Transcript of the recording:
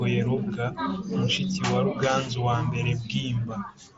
Robwa, mushiki wa Ruganzu wa I Bwimba.